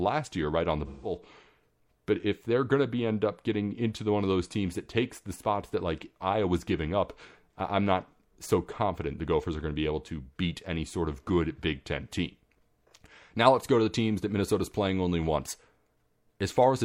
last year, right on the But if they're going to be end up getting into the, one of those teams that takes the spots that like Iowa's giving up, I'm not so confident the Gophers are going to be able to beat any sort of good Big Ten team. Now let's go to the teams that Minnesota's playing only once as far as the